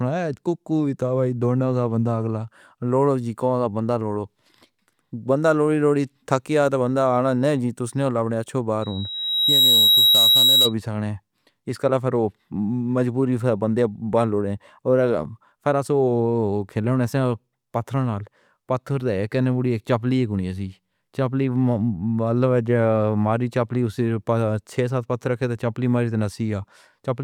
ہے، کوکو وی تھا بھائی دوڑن دا بندہ۔ اگلا دوڑو۔ جی کون سا بندہ لوڑو، بندہ لوڑی لوڑی تھک گیا تے بندہ آنا نئیں تو لوٹݨ اچھا باہر نکلو۔ تُس آساں ہی لگ سکدے او۔ ایس کلہ پھر مجبوری تو بندے بن لو تے پھر کھیݙݨ تو پتھر نال، پتھر دی نِبُڑی چپلی گُݨی سی چپلی۔ مانو ماری چپلی اُسے چھہ ست پتھر رکھے تے چپلی ماری تو نسی یا چپلی